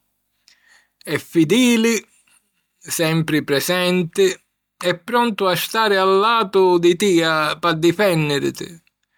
è fidili, sempri presenti e prontu a stari a latu di tia p'addifènniriti.